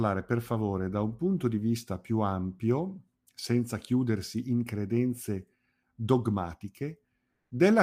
parlare per favore da un punto di vista più ampio, senza chiudersi in credenze dogmatiche, della